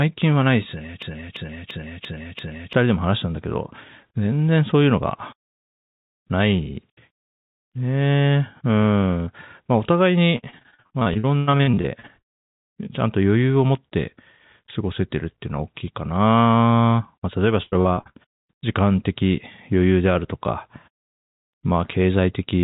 近はないですね。人でも話したんだけど、全然そういうのがないねえ、うん。まあ、お互いに、まあ、いろんな面で、ちゃんと余裕を持って過ごせてるっていうのは大きいかな。まあ、例えばそれは、時間的余裕であるとか、まあ、経済的